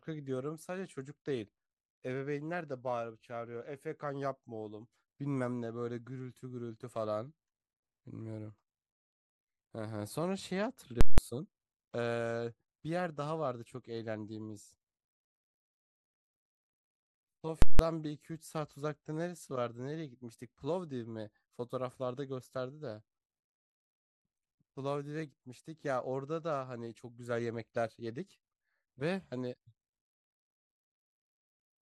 gidiyorum. Sadece çocuk değil. Ebeveynler de bağırıp çağırıyor. Efekan yapma oğlum. Bilmem ne böyle gürültü gürültü falan. Bilmiyorum. Hı hı. Sonra şeyi hatırlıyor musun? Ee, bir yer daha vardı çok eğlendiğimiz. Sofya'dan bir iki üç saat uzakta neresi vardı? Nereye gitmiştik? Plovdiv mi? Fotoğraflarda gösterdi de. Plovdiv'e gitmiştik. Ya orada da hani çok güzel yemekler yedik. Ve hani